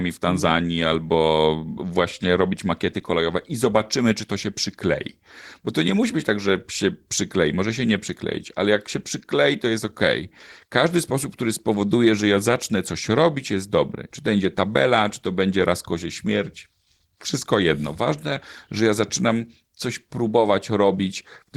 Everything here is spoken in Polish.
w Tanzanii, albo właśnie robić makiety kolejowe i zobaczymy, czy to się przyklei. Bo to nie musi być tak, że się przyklei, może się nie przykleić, ale jak się przyklei, to jest ok. Każdy sposób, który spowoduje, że ja zacznę coś robić, jest dobry. Czy to będzie tabela, czy to będzie raz kozie śmierć. Wszystko jedno. Ważne, że ja zaczynam coś próbować robić w tym